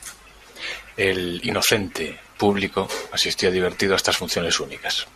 El "inocente" público asistía divertido a estas funciones únicas.